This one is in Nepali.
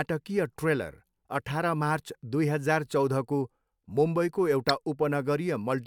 नाटकीय ट्रेलर अठाह्र मार्च, दुई हजार चौधको मुम्बईको एउटा उपनगरीय